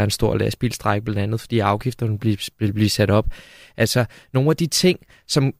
en stor lastbilstræk blandt andet, fordi afgifterne blev, blive, sat op. Altså nogle af de ting, som